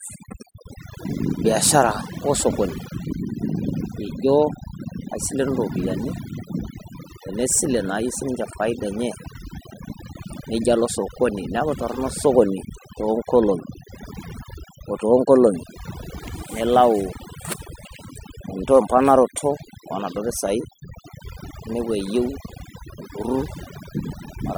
biashara orsokoni amu isilenu iropiyiani esile nayieu siniche faida enye nijo alo sokoni neeku tono orsokoni toonkolong'i nilau emponaroto oonaduo pisai , nepu eyieu olturur